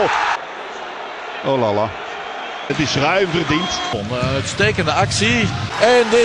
Oh, lala. Oh, Het is ruim verdiend. Een eh, uitstekende actie. En dit